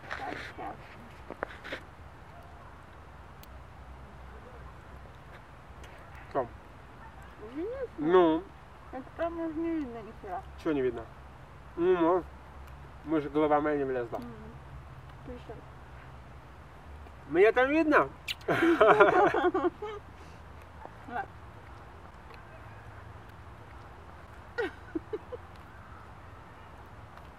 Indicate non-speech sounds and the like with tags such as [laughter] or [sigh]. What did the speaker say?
Кто? Ну. Это там уже не видно ничего. Чего не видно? Ну, ну. Мы же головами не влезла. Угу. Мне там видно? [laughs]